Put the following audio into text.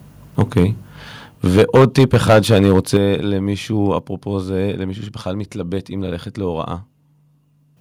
אוקיי. ועוד טיפ אחד שאני רוצה למישהו, אפרופו זה, למישהו שבכלל מתלבט אם ללכת להוראה.